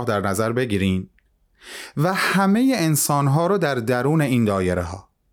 در نظر بگیرین و همه انسان ها رو در درون این دایره ها